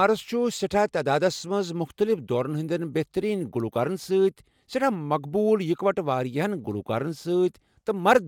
كُمارس چُھ سٮ۪ٹھاہ تادادس منز مختلِف دورن ہندین بہترین گلوكارن سۭتۍ ، سیٹھاہ مقبوُل، اِكوٹہٕ وارِیاہن گلوكارن سۭتۍ تہٕ مرد